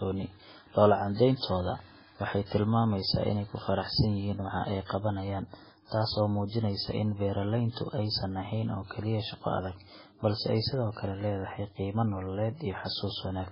kalsooni. Dhoolla-caddayntooda waxay tilmaamaysaa inay ku faraxsan yihiin waxa ay qabanayaan, taasoo muujinaysa in beeraleyntu aysan ahayn oo kaliya shaqo adag, balse ay sidoo kale leedahay qiime nololeed iyo xasuus wanaagsan.